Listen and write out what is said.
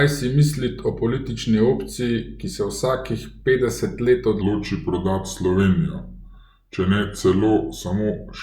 si mislit o politični opciji ki se vsakih petdeset let odloči prodat Slovenijo, če ne celo samo